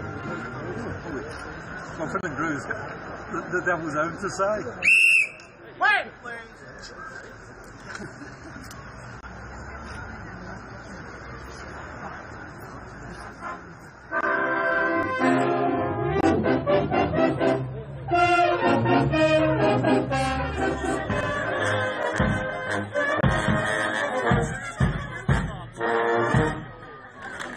Phil and Drew's got the, the devil's own to say.